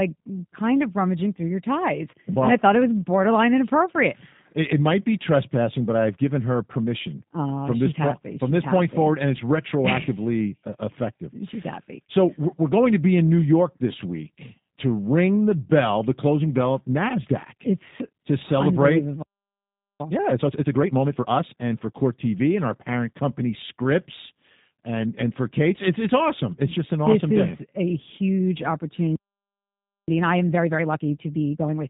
like kind of rummaging through your ties, well, and I thought it was borderline inappropriate. It, it might be trespassing, but I've given her permission oh, from this po- from she's this happy. point forward, and it's retroactively uh, effective. She's happy. So we're going to be in New York this week to ring the bell, the closing bell at Nasdaq. It's to celebrate. Yeah, so it's, it's, a great moment for us and for Court TV and our parent company Scripps and and for Kate's, it's it's awesome. It's just an awesome day. This is a huge opportunity, and I am very very lucky to be going with